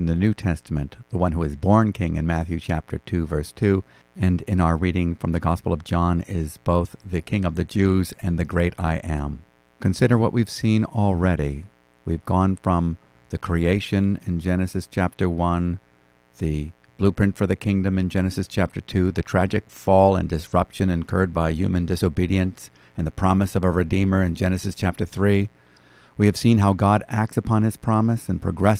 in the New Testament, the one who is born king in Matthew chapter 2 verse 2, and in our reading from the Gospel of John is both the King of the Jews and the great I am. Consider what we've seen already. We've gone from the creation in Genesis chapter 1, the blueprint for the kingdom in Genesis chapter 2, the tragic fall and disruption incurred by human disobedience, and the promise of a redeemer in Genesis chapter 3, we have seen how God acts upon his promise and progressively